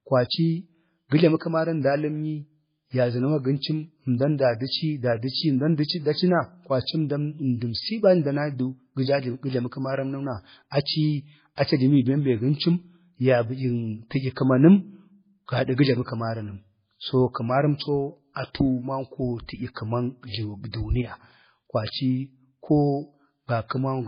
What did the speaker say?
﻿kwacii gə jləmə kəmarən dalim yi ya zəno ma gəncəm, əmdan da dəci da dəci əmdan daci na kwaci əmdəm sii bani əmdan anayi du, gə jləmə kəmarənəm na, aci yi aci jlami gi bem be gəncəm, ya bədyən tədyə kəmanəm, gada gə jləmə kəma rənəm, so kəmarəmco atu manko tədya, kəman jləwək duniya, kwaci koo gakəm angwa